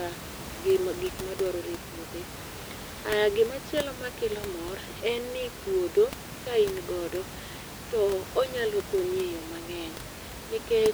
gik madwarore e puothe. Aya gima chielo ma kelo mor, en ni puodho ka in godo to onyalo konyi eyo mang'eny. Nikech